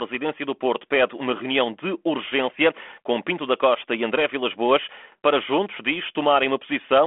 presidência do Porto, pede uma reunião de urgência com Pinto da Costa e André Vilas Boas para juntos, diz, tomarem uma posição